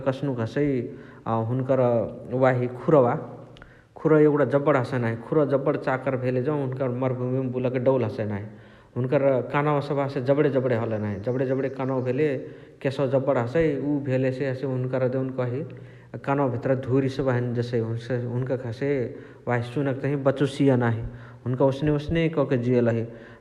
कस्नुक हसइ अ हुनुकर वाही खुरवा । खुरवा एगुणा जबण हसइ नाही । खुरवा जबण चाकर भेले जौ हुन्कर मर्भुमियमा बुलके डौल हसइ नाही । हुन्कर कनवा हसे जबण जबण हसएए नाही । जबणे जबणे कनवा भेले केसवा जबण हसइ उ भेलेसे हसे हुन्कर देउनकही कनवा भेतरअ धुरी सबह हैने जेसइ । हुन्कके हसे वाही सुअन्ते तहिया बचोसिय नाही । हुन्का ओसने ओसने कके जियलही ।